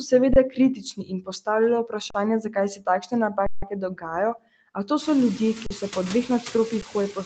seveda kritični in postavljajo vprašanja zakaj se takšne napake dogajajo, a to so ljudje, ki so po dveh nadstropjih hoje po stopnicah